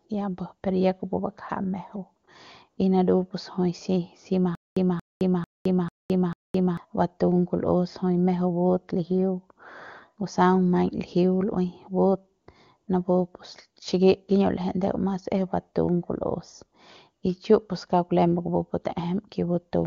y yambú pero ya kupu bakja mejeu y naru napu si si majau batung kul'us jui mejeu but lijiu ngusaung maiñ lijiu kupu lu'ui but napu pus xikit kiyu'u ndeu mas l'ejei es batung kul'us y chu pus kauk lem kupu te'ejem ta'ejei ke batung